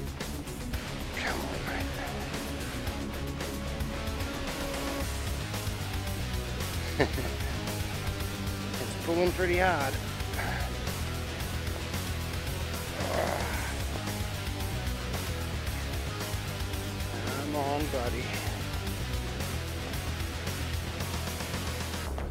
Come on, mate. it's pulling pretty hard. Come on, buddy.